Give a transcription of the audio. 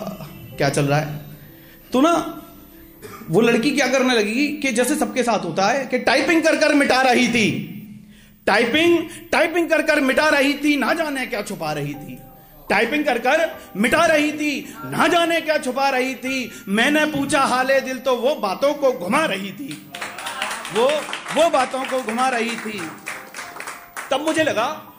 क्या चल रहा है तो ना वो लड़की क्या करने लगी कि जैसे सबके साथ होता है कि टाइपिंग कर कर मिटा रही थी टाइपिंग टाइपिंग कर कर मिटा रही थी ना जाने क्या छुपा रही थी टाइपिंग कर कर मिटा रही थी ना जाने क्या छुपा रही थी मैंने पूछा हाले दिल तो वो बातों को घुमा रही थी वो वो बातों को घुमा रही थी तब मुझे लगा